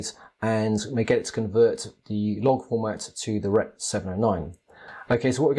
and we get it to convert the log format to the REC 709. Okay, so what we're